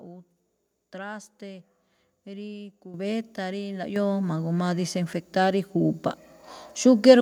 traste, ríí cubeta rí ndaꞌyóo ma̱gu̱maa desinfectar rí ju̱ba̱ꞌ. xúgíí